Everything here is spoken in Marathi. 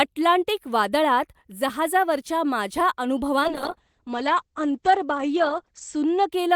अटलांटिक वादळात जहाजावरच्या माझ्या अनुभवानं मला अंतर्बाह्य सुन्न केलं!